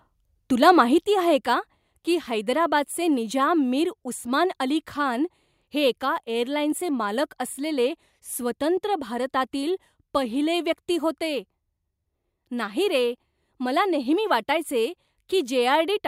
तुला माहिती आहे का, की हैदराबादचे निजाम मीर उस्मान अली खान हे एका एअरलाईनचे मालक असलेले स्वतंत्र भारतातील पहिले व्यक्ती होते! "नाही रे! मला नेहमी वाटायचे की जे.आर.डी.